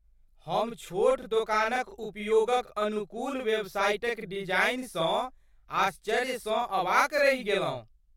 हम छोट दोकानक उपयोगक अनुकूल वेबसाइटक डिजाइनसँ आश्चर्यसँ अवाक रहि गेलहुँ।